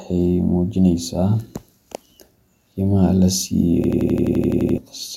waxay muujinaysaa qiimaha la siiyo shaqsiga